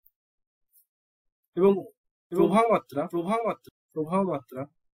এবং প্রবাহ মাত্রা প্রভাব মাত্রা